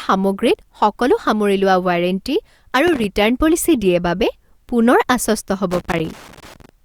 সামগ্ৰীত সকলো সামৰি লোৱা ৱাৰেণ্টি আৰু ৰিটাৰ্ণ পলিচী দিয়ে বাবে পুনৰ আশ্বস্ত হ'ব পাৰি।